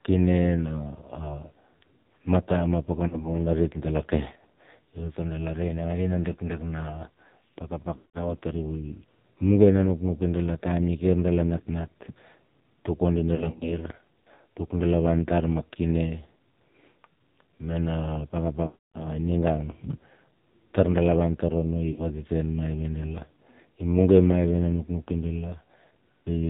kine na a mata ma pakanabung narit dalake ia dalare nakadi nadek dek na pakapakana ot tar i muge na nuknuki dala taem mikiar dala natnat tuk kodi dala ngir, tuk dala vantar ma kine mena pakapakana ninga tar dala van tar onno i vateten maive dala imuge maive na nuknuk dala